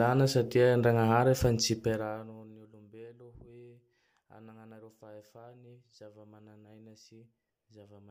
satria Ndragnahary fa nitsipirano ny olombelo hoe: " Anagnanareo fahefa ny zava-manan'aina sy